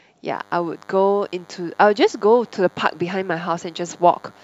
yea I would go into I will just go into the park behind my house and just walk